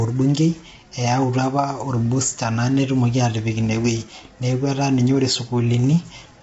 orbunkei ayautua apa orbusta naa peetumoki aatipik ine wei neeku etaa ninye oree isukulini